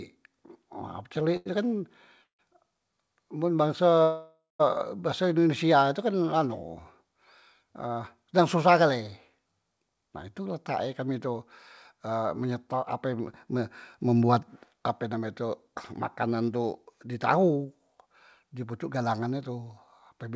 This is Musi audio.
pecelek tu kan men bangso baso indonesia tu kan anu eh dang susah gale, nah itu letak e kami tu eh menyetak ape membuat ape name tu makanan di taho di pocok galangan tu, apebila